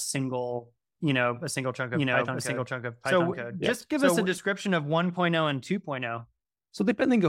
single, you know, a single chunk of Python code. So yeah. just give us a description of 1.0 and 2.0. So depending